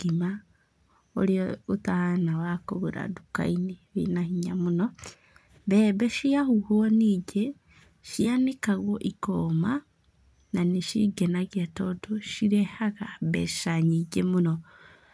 ngima, ũrĩa ũtahana wa kũgũra nduka-inĩ wĩna hinya mũno. Mbembe ciahuhũo ningĩ, cianĩkagwo ikoma na nĩcingenagia tondũ cirehaga mbeca nyingĩ mũno